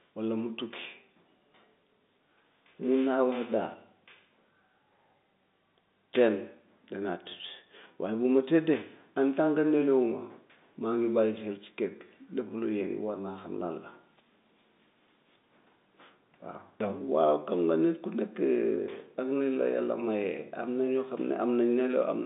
walla ma tukki li maa wax daal benn danaa tëdd wante bu ma tëddee en tant que nelawuma maa ngi bàyyi xel ci kër bi, lépp lu yëngu war naa xam lan la. Waaw tam waaw kam nga nit ku nekk ak ni la yàlla mayee, am na ñoo xam ne am nañ nelaw, am